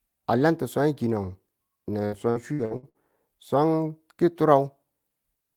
a lanti swang ki̱nang nan swang swu swangtu turau